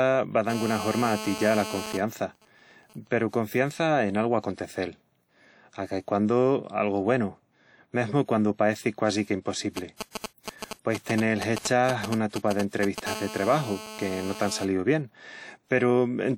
va d'anguna horma atillá ala confiança... peru confiança en algu acontecel A caiquandu algu güenu, mesmu quandu paeci quasi que impossibli. Pueis tenel hechas una tupa d'entrevistas de trebaju que no t'án salíu bien, peru